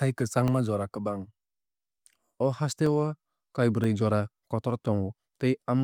kwchangma jora kwbang. O haste o kaibrui jora kotor tongo tei